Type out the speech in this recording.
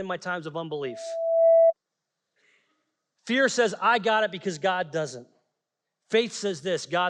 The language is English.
in my times of unbelief. Fear says, I got it because God doesn't. Faith says this God's